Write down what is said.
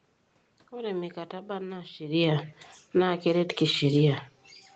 Ore mikataba naa ne sheria naa keret kisheria.